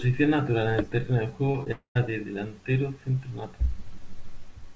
posición natural en el terreno de juego la de delantero centro nato.